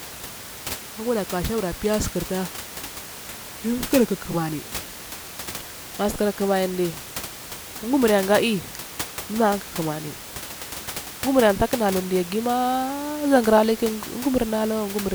longo da akashiyan pisyaskudan kumani pasku kumande ngumani anga yi nowayu kumani ngumuri attakun allu yaggime garangi ale ngumani naluwo ngumani